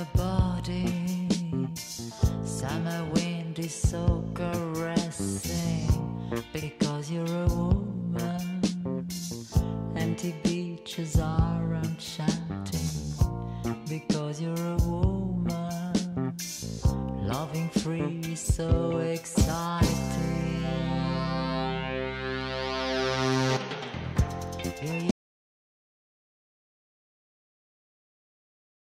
the wind is so caressing because you're a woman. Empty beaches are enchanting because you're a woman. Loving free is so exciting. Your